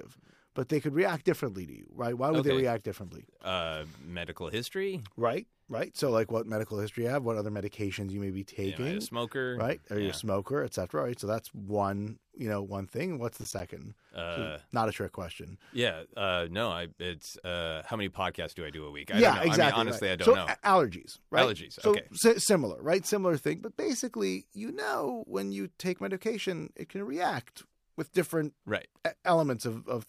but they could react differently to you, right? Why would okay. they react differently? Uh, medical history, right? right? So, like, what medical history you have, what other medications you may be taking. Yeah, a smoker, right? Are yeah. you a smoker, etc. Right. So that's one, you know, one thing. What's the second? Uh, so not a trick question. Yeah. Uh, no. I. It's uh, how many podcasts do I do a week? I yeah. Exactly. I mean, honestly, right. I don't so, know. Allergies. Right? Allergies. So okay. S- similar, right? Similar thing, but basically, you know, when you take medication, it can react with different right. elements of, of